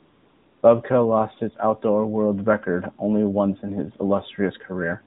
Bubka lost his outdoor world record only once in his illustrious career.